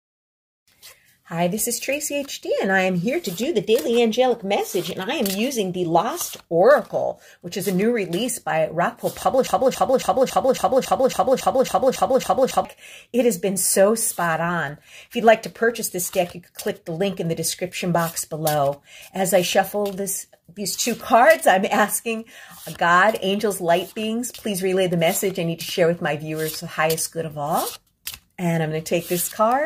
Hi, this is Tracey HD, and I am here to do the Daily Angelic Message, and I am using the Lost Oracle, which is a new release by Rockpool Publishing, deck. It has been so spot on. If you'd like to purchase this deck, you could click the link in the description box below. As I shuffle this these two cards, I'm asking God, angels, light beings, please relay the message I need to share with my viewers for the highest good of all. And I'm going to take this card